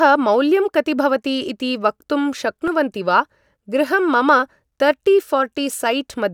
मौल्यं कति भवति इति वक्तुं शक्नुवन्ति वा गृहं मम तर्टि फो़र्टि सैट्